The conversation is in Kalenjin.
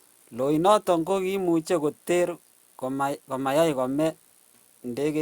Loinoton kogiimuche koter koma yai kome